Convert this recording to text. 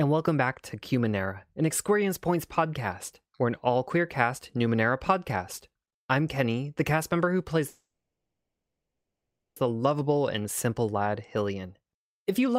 and welcome back to Cumanera, an Experience Points podcast. We're an all queer cast Numenera podcast. I'm Kenny, the cast member who plays the lovable and simple lad Hillian. If you love